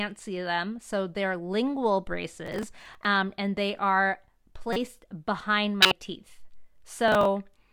see them. So they're lingual braces, um, and they are placed behind my teeth. So,